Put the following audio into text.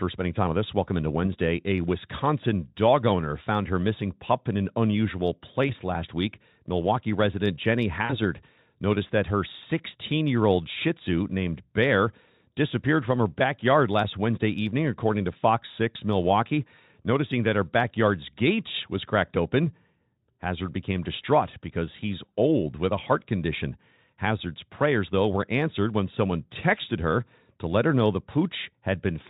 for spending time with us. Welcome into Wednesday. A Wisconsin dog owner found her missing pup in an unusual place last week. Milwaukee resident Jenny Hazard noticed that her 16 year old Shih Tzu named Bear disappeared from her backyard last Wednesday evening, according to Fox 6 Milwaukee. Noticing that her backyard's gate was cracked open, Hazard became distraught because he's old with a heart condition. Hazard's prayers, though, were answered when someone texted her to let her know the pooch had been